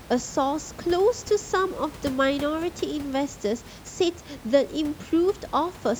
a source close to some of the minority investors said the improved offer